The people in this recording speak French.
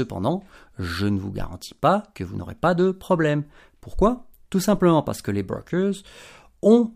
Cependant, je ne vous garantis pas que vous n'aurez pas de problème. Pourquoi Tout simplement parce que les brokers ont